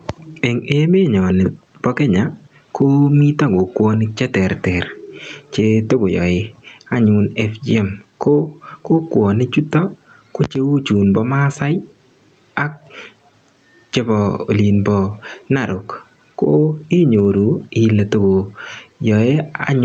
Eng emetnyo nebo Kenya komito kokwonik cheterter chetokoyoe anyun FGM ko kokwonik choto ko cheu chunpo Maasai ak chepo Olin po Narok ko inyoru ile tokoyoe